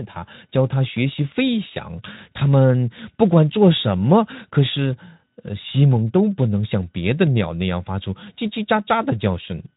他，教他学习飞翔。他们不管做什么，可是，呃，西蒙都不能像别的鸟那样发出叽叽喳喳的叫声，